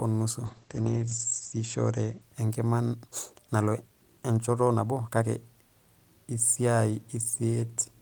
o nusu tenesishore enkima nalo enchoto nabo kake isaai isiet